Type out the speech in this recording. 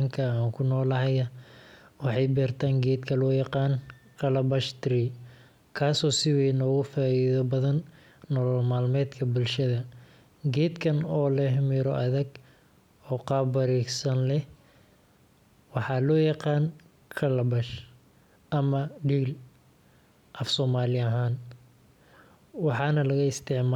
aan ku noolahay ah waxay beertaan geedka loo yaqaan calabash tree, kaasoo si weyn ugu faa’iido badan nolol maalmeedka bulshada. Geedkan oo leh miro adag oo qaab wareegsan leh, waxaa loo yaqaannaa calabash ama dhiil af-soomaali ahaan, waxaana laga isticmaalaa